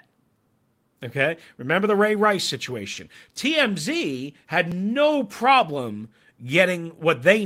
Okay? Remember the Ray Rice situation. TMZ had no problem getting what they